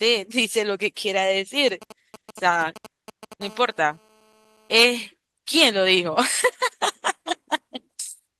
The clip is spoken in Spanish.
gente dice lo que quiera decir. O sea, no importa. Es quién lo dijo.